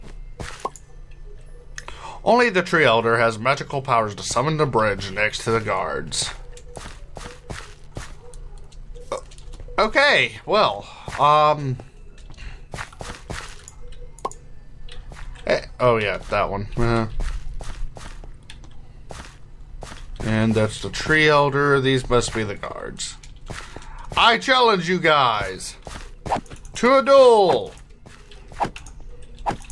Only the Tree Elder has magical powers to summon the bridge next to the guards. Okay, well, um... Eh, oh yeah, that one. Uh, and that's the Tree Elder. These must be the guards. I challenge you guys to a duel!